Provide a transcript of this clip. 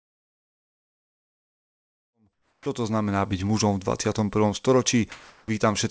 aj dnes prevádzať pri premýšľaní o tom, čo to znamená byť mužom v 21. storočí. Vítam